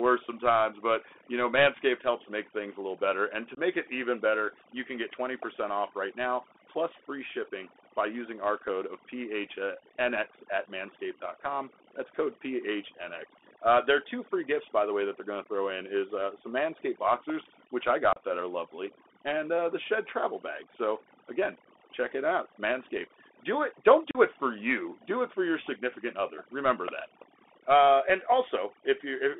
worst sometimes, but you know, Manscaped helps make things a little better. And to make it even better, you can get 20% off right now, plus free shipping by using our code of PHNX at manscaped.com. That's code PHNX. Uh, there are two free gifts, by the way, that they're going to throw in is uh, some Manscaped boxers, which I got that are lovely, and uh, the Shed travel bag. So again, check it out, Manscaped. Do it. Don't do it for you. Do it for your significant other. Remember that. Uh, and also, if you if,